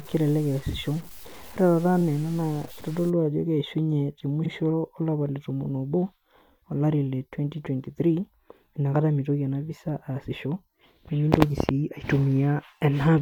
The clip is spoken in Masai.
kelelek easisho .Ore taata enaa ena naa kitodolu ajo kelo temwisho olapa letomon obo olari letwenty twenty theree inakata mitoki enavisa aasisho , nemintoki naa asishore